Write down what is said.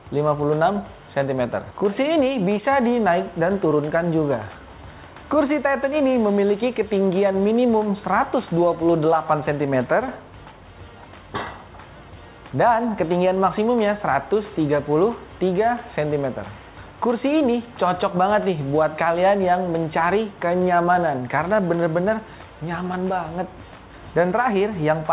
56 cm. Kursi ini bisa dinaik dan turunkan juga. Kursi Titan ini memiliki ketinggian minimum 128 cm dan ketinggian maksimumnya 133 cm. Kursi ini cocok banget nih buat kalian yang mencari kenyamanan karena bener-bener nyaman banget. Dan terakhir yang